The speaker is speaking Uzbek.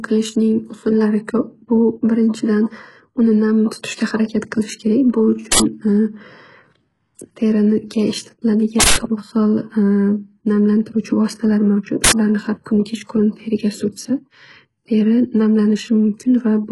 qilishning usullari ko'p. Bu birinchidan uni nam tutishga harakat qilish kerak. Teriga ishlatiladigan turli xil namlantiruvchi vositalar mavjud. Ularni har kuni kechqurun teriga surtsa teri namlanishi mumkin va